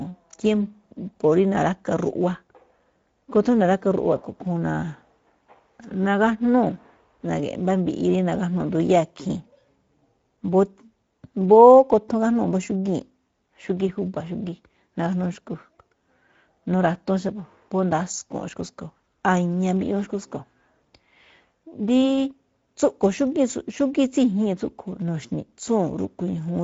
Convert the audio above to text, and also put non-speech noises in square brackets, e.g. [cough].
Tiémpo̱ rí na̱ráka tháan ruꞌwa, a̱ꞌkhue̱n nagájnúu̱, na̱ge̱ꞌe̱ mbá mbiꞌi rí nagajnúu̱ nduyáa̱ ikhii̱n. [hesitation] mbóó kothon igajnúu̱ mbá xúgíi̱n, xúgíí júba̱ xúgíí, nagajúú xu̱kú tsúꞌkhue̱n. Nuratuun xa̱bo̱, phú ndasku̱u̱nꞌ xu̱kú tsúꞌkhue̱n, a̱ña mbiꞌñúú xu̱kú tsúꞌkhue̱n. [hesitation] xúꞌkhue̱n xúgíí tsí i̱ji̱i̱n tsúꞌkhue̱n nuxni̱ꞌtsuu̱n rúꞌkhue̱n ñajuun